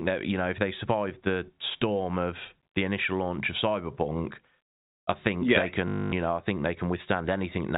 that you know if they survive the storm of the initial launch of Cyberpunk, I think yeah. they can. You know, I think they can withstand anything